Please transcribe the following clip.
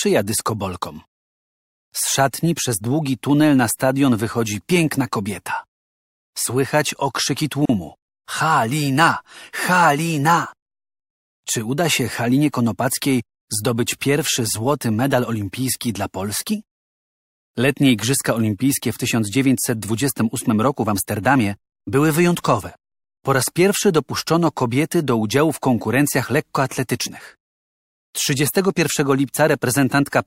sprzyja dyskobolkom. Z szatni przez długi tunel na stadion wychodzi piękna kobieta. Słychać okrzyki tłumu. Halina! Halina! Czy uda się Halinie Konopackiej zdobyć pierwszy złoty medal olimpijski dla Polski? Letnie Igrzyska Olimpijskie w 1928 roku w Amsterdamie były wyjątkowe. Po raz pierwszy dopuszczono kobiety do udziału w konkurencjach lekkoatletycznych. 31 lipca reprezentantka